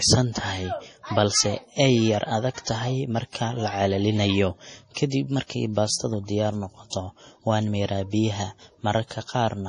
ujilicsataxay balse ay yar adegtaxay marka lacalalinayo, kadib marki pastadu diyar mogoto, wan miraa biyaxa, mar marka qaarnax,